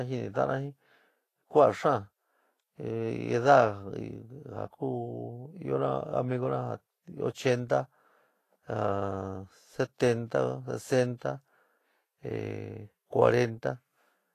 jɨni ta'ána jɨn ku'á xaán in edaá ja ja ku ɨóna amigona ja ochenta ja setenta ja sesenta cuarenta,